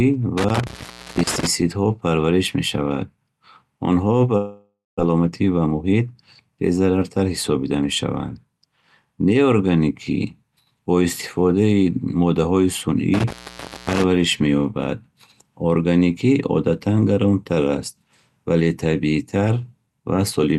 пестисидҳо парвариш мешавад. Онҳо саломатӣ ва муҳит безарартар ҳисобида мешаванд. Неорганикӣ, бо истифодаи моддаҳои сунъӣ парвариш меёбад. Органикӣ одатан гаронтар аст, вале табиитар ва